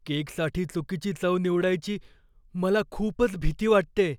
केकसाठी चुकीची चव निवडायची मला खूपच भीती वाटतेय.